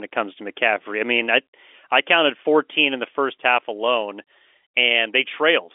it comes to McCaffrey. I mean, I I counted 14 in the first half alone, and they trailed